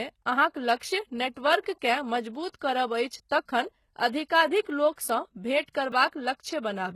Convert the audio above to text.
अहाँक लक्ष्य नेटवर्ककेँ मजबूत करब अछि तखन अधिकाधिक लोकसँ भेँट करबाक लक्ष्य बनाबी।